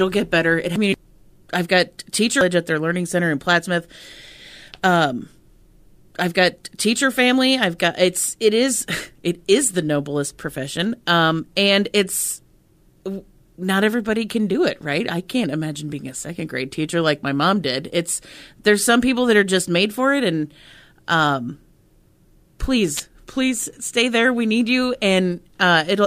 get better. It, I mean, I've got teacher at their learning center in Plattsmouth. Um, I've got teacher family. I've got it's it is it is the noblest profession. Um, and it's not everybody can do it, right? I can't imagine being a second grade teacher like my mom did. It's there's some people that are just made for it, and um, please, please stay there. We need you, and uh, it'll